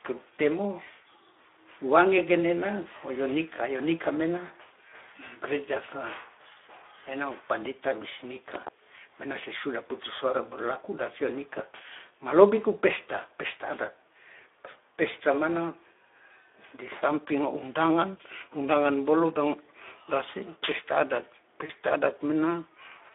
pomasketemo wange genena o yonika yonika mena gerejaka ena ma pandeta bisnika mena sesudah putus suara berlaku de asa yo nika ma lobiku pesta pesta adat pesta maena di samping undangan undangan bolo de ase pesta adat pesta adat mena